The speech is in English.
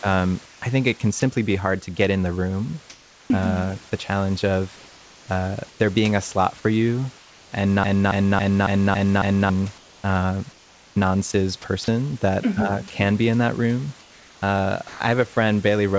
um, I think it can simply be hard to get in the room. Uh, mm-hmm. Uh, the challenge of uh, there being a slot for you and not token uh, non-cis person that uh, mm-hmm. can be in that room. I have a friend Bailey